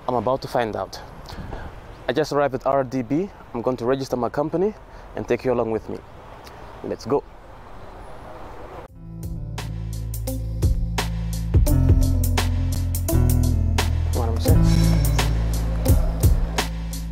i'm about to find out i just arrived at rdb i'm going to register my company and take you along with me. Let's go.